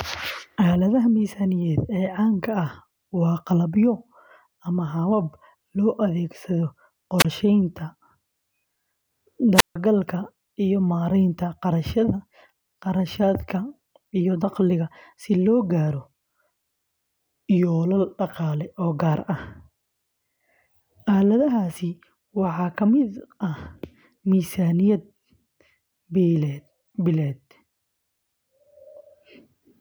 Aaladaha miisaaniyadeed ee caanka ah waa qalabyo ama habab loo adeegsado qorsheynta, dabagalka, iyo maareynta kharashaadka iyo dakhliga si loo gaaro yoolal dhaqaale oo gaar ah. Aaladahaasi waxaa ka mid ah miisaaniyad billeed,